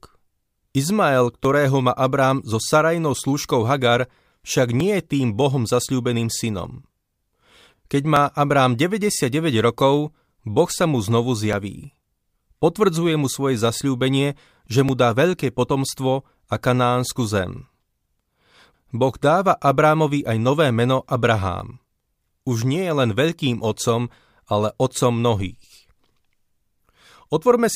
Izmael, ktorého má Abrám so Sarajnou slúžkou Hagar, však nie je tým Bohom zasľúbeným synom. Keď má Abrám 99 rokov, Boh sa mu znovu zjaví. Potvrdzuje mu svoje zasľúbenie, že mu dá veľké potomstvo a kanánsku zem. Boh dáva Abrámovi aj nové meno Abraham. Už nie je len veľkým otcom, ale otcom mnohých. Otvorme si